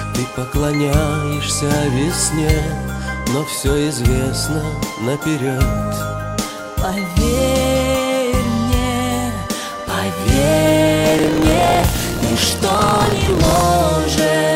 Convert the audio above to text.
Ты поклоняешься весне Но все известно наперед Поверь мне, поверь мне Ничто не может